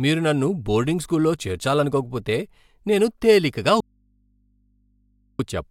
మీరు నన్ను బోర్డింగ్ స్కూల్లో చేర్చాలనుకోకపోతే, నేను తేలికగా